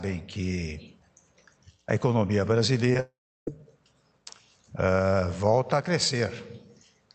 que a economia brasileira uh, volta a crescer.